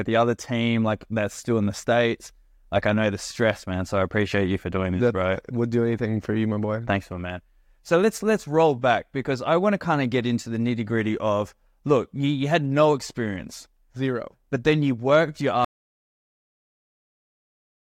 with the other team, like that's still in the States, like I know the stress, man. So I appreciate you for doing this, that, bro. We'll do anything for you, my boy. Thanks, my man. So let's let's roll back because I want to kind of get into the nitty gritty of look, you, you had no experience, zero, but then you worked your ass